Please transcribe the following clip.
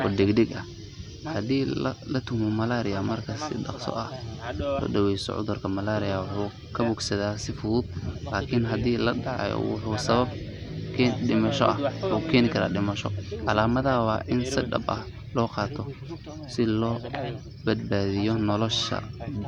oo degdeg ah haddii la tuhmo malaria. Marka si dhaqso ah loo daweeyo cudurka malaria wuxuu ka bogsadaa si fudud, laakiin haddii